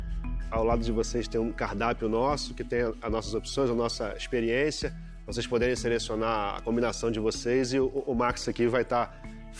Ao lado de vocês tem um cardápio nosso, que tem as nossas opções, a nossa experiência vocês poderem selecionar a combinação de vocês e o, o Max aqui vai estar tá